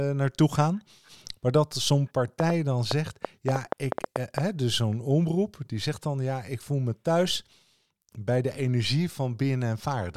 uh, naartoe gaan. Maar dat zo'n partij dan zegt, ja, ik, eh, hè, dus zo'n omroep, die zegt dan, ja, ik voel me thuis bij de energie van BNN Varen.